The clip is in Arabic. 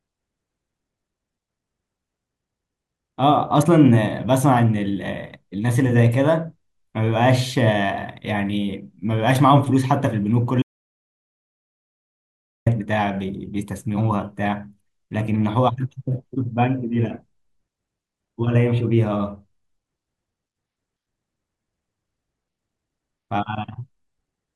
اه اصلا آه، بسمع ان ال- آه، الناس اللي زي كده ما بيبقاش آه، يعني ما بيبقاش معاهم فلوس حتى في البنوك كل بتاع بي- بيستثمروها بتاع لكن ان هو حاطط فلوس في البنك دي لا ولا يمشوا بيها اه فان